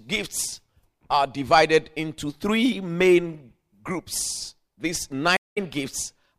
gifts are divided into three main groups. These nine gifts